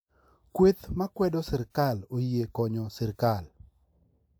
kweth ma kwedo sirkal oyie konyo sirkal